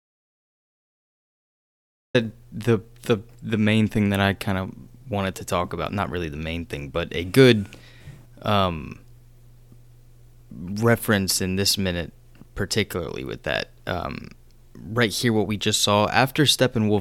Um, said the the the main thing that I kind of wanted to talk about. Not really the main thing, but a good um, reference in this minute, particularly with that. Um, right here, what we just saw after Steppenwolf